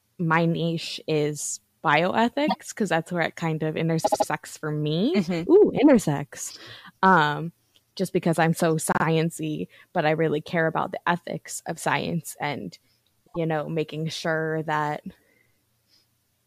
my niche is bioethics because that's where it kind of intersects for me. Mm-hmm. Ooh, intersects. Um, just because I'm so sciency, but I really care about the ethics of science and you know making sure that